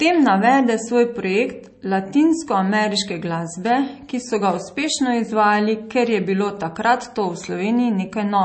tem navede svoj projekt latinskoameriške glasbe, ki so ga uspešno izvajali, ker je bilo takrat to v Sloveniji nekaj